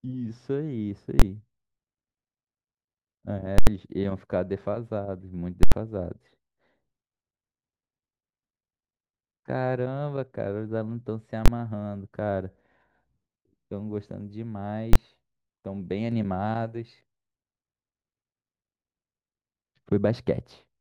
Isso aí, isso aí. É, eles iam ficar defasados, muito defasados. Caramba, cara, os alunos estão se amarrando, cara. Estão gostando demais. Estão bem animados. Foi basquete.